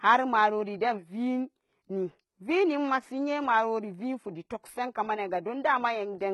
har maroriden vini, vini imagshi nye imagci iye marori vi fidi togsan kamananiga don dama denga